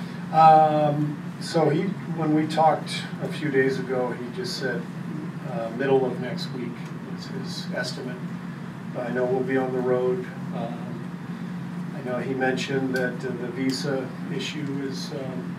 Um, so he, when we talked a few days ago, he just said uh, middle of next week is his estimate. I know we'll be on the road. Um, I know he mentioned that uh, the visa issue is um,